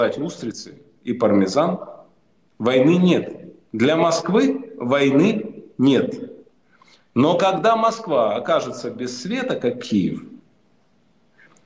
устрицы и пармезан, войны нет. Для Москвы войны нет. Но когда Москва окажется без света, как Киев,